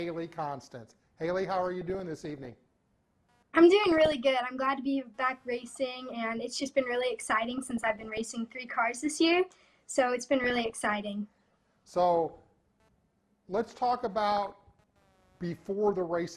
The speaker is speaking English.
Haley Constance. Haley, how are you doing this evening? I'm doing really good. I'm glad to be back racing, and it's just been really exciting since I've been racing three cars this year. So it's been really exciting. So let's talk about before the racing